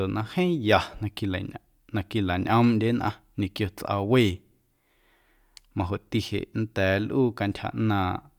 ndoꞌ na jeeⁿ ya na quilañꞌoomꞌndye nnꞌaⁿ ñequio tsꞌawee, majoꞌti nnda̱a̱ nlꞌuu cantyja ꞌnaaⁿꞌ